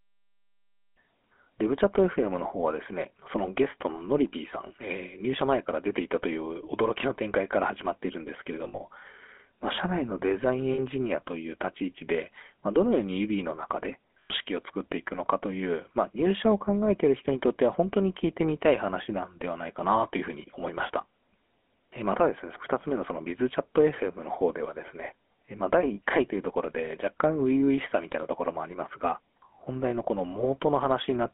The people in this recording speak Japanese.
デブチャット FM の方はですね、そのゲストのノリピーさん、えー、入社前から出ていたという驚きの展開から始まっているんですけれども、まあ、社内のデザインエンジニアという立ち位置で、まあ、どのように UB の中で織を作っていくのかという、まあ、入社を考えている人にとっては本当に聞いてみたい話なんではないかなというふうに思いました。えー、またですね、二つ目のそのビズチャット FM の方ではですね、まあ、第回というところで若干初々しさみたいなところもありますが、本題のこのモーの話になっ